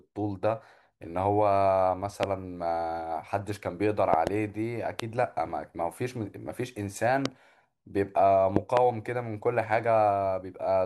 بالطول ده ان هو مثلا ما حدش كان بيقدر عليه دي اكيد لا ما ما فيش ما فيش انسان بيبقى مقاوم كده من كل حاجة بيبقى